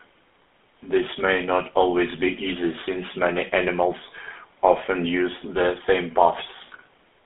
This may not always be easy, since many animals often use the same paths.